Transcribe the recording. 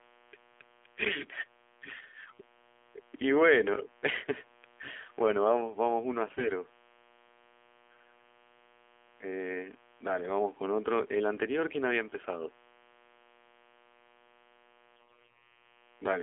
Y bueno, bueno, vamos, vamos uno a cero. Eh, dale, vamos con otro. El anterior, ¿quién había empezado? Dale,